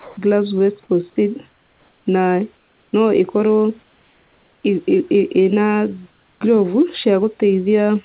glass west coast feeds na no ĩkorwo ĩna glove cia gũteithia